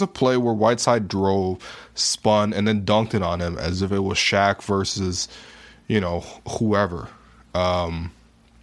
a play where Whiteside drove, spun, and then dunked it on him as if it was Shaq versus, you know, whoever. Um,